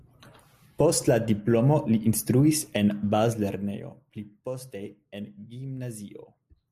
Post la diplomo li instruis en bazlernejo, pli poste en gimnazio.